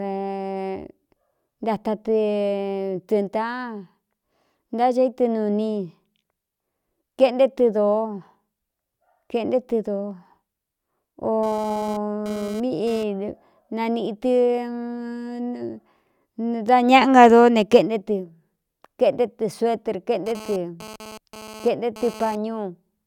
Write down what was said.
ntata tɨtɨntaán ntá ca ítɨ nu ini keꞌnté tɨ dōó keꞌnté tɨ dóo o míꞌi nanīꞌi tɨda ñaꞌa nga dóó ne keꞌnté tɨ kaeꞌnté tɨ suetr keꞌnté tɨ kēꞌnté tɨ pañuu